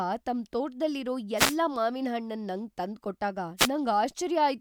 ತಮ್ ತೋಟದಲ್ಲಿರೋ ಎಲ್ಲಾ ಮಾವಿನ ಹಣ್ಣನ್ ನಂಗ್ ತಂದ್ ಕೊಟ್ಟಾಗ ನಂಗ್ ಆಶ್ಚರ್ಯ